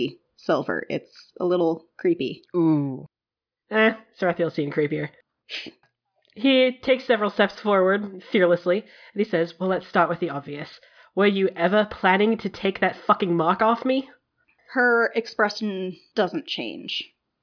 silver. It's a little creepy. Ooh. Eh, Sarathiel's seen creepier. he takes several steps forward, fearlessly, and he says, Well, let's start with the obvious. Were you ever planning to take that fucking mark off me? Her expression doesn't change.